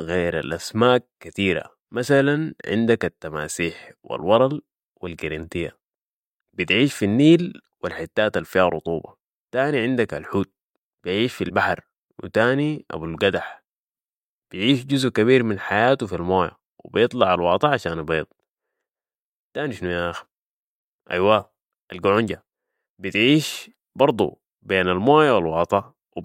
غير الأسماك كتيرة مسلا عندك التماسيح والورل والقنرنتيه بتعيش في النيل والحتات الفيا رطوبة تاني عندك الحوت بعيش في البحر و تاني ابوالقدح بيعيش جزء كبير من حياته في الموية و بيطلع في الواالحيوانات البتعيش في الموية غير الأسماك كتيرة. مثلا عندك التماسيح والورل والقنرنتيه ، بتعيش في النيل والحتات الفيا رطوبة تاني ، عندك الحوت بعيش في البحر و تاني ابوالقدح بيعيش جزء كبير من حياته في الموية و بيطلع في الواطة عشان يبيض. تاني شنو ياخ ، ايوا القعونجه بتعيش برضو بين الموية و الواطة وبتتحرك سريعطة عشان يبي تاني شنو يا ايوا القعونجه